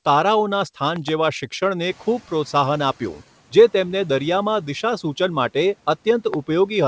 તારાઓના સ્થાન જેવા શિક્ષણને ખૂબ પ્રોત્સાહન આપ્યું જે તેમને દરીયામાં દિશાસૂચન માટે અત્યંત ઉપયોગી